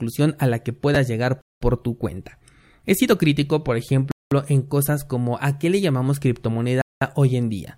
conclusión a la que puedas llegar por tu cuenta. He sido crítico, por ejemplo, en cosas como a qué le llamamos criptomoneda hoy en día